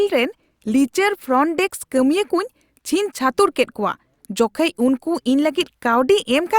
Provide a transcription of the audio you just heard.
ᱨᱮᱱ ᱞᱤᱪᱟᱹᱲ front desk ᱠᱟᱹᱢᱤᱭᱟᱹ ᱠᱚᱧ ᱪᱷᱤᱝᱪᱷᱟᱹᱛᱩᱨ ᱠᱮᱫ ᱠᱚᱣᱟ ᱡᱚᱠᱷᱮᱡ ᱩᱱᱠᱩ ᱤᱧ ᱞᱟᱹᱜᱤᱫ ᱠᱟᱹᱣᱰᱤ ᱮᱢ